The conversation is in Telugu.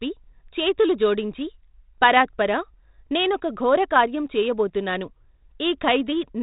చేతులు జోడించి, పరాత్పరా, నెనొక ఘోరకార్యం చేయబోతున్నాను, ఈ ఖైదీ